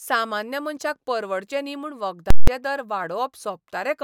सामान्य मनशाक परवडचे न्ही म्हूण वखदांचे दर वाडोवप सोबता रे